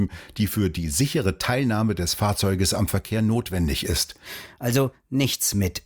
die für die sichere Teilnahme des Fahrzeuges am Verkehr notwendig ist. Also nichts mit